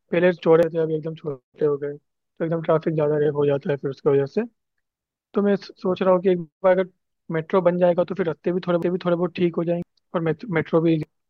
पहले चौड़े थे अभी एकदम छोटे हो गए तो एकदम ट्रैफिक ज़्यादा रे- हो जाता है फिर उसकी वजह से तो मैं सो- सोच रहा हूँ कि एक बार अगर मेट्रो बन जाएगा तो फिर रास्ते भी थोड़े बहुत ठीक हो जाएंगे और मेट- मेट्रो भी